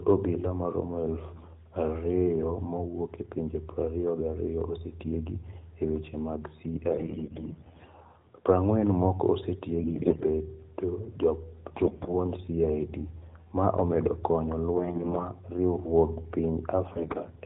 obila maromo eluf ario mawuok e pinje prario gario osetiegi e weche mag CIED. Prangwen moko osetiegi e bedo jopuonj CIED. Ma omedo konyo jolweny ma riwruog pinje Afrika